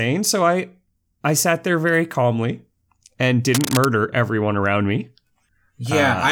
so I I sat there very calmly and didn't murder everyone around me. Yeah, uh,